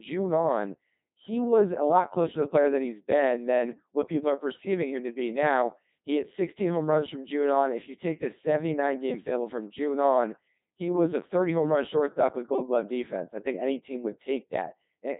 June on he was a lot closer to the player that he's been than what people are perceiving him to be now. He hit 16 home runs from June on. If you take this 79 game sample from June on, he was a 30 home run shortstop with gold glove defense. I think any team would take that. And,